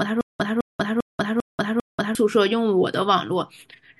宿舍用我的网络，